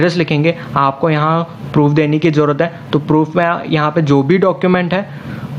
लिखेंगे आपको यहाँ प्रूफ देने की ज़रूरत है तो प्रूफ में यहाँ पे जो भी डॉक्यूमेंट है